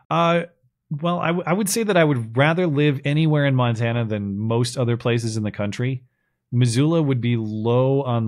Uh, well, I, w- I would say that I would rather live anywhere in Montana than most other places in the country. Missoula would be low on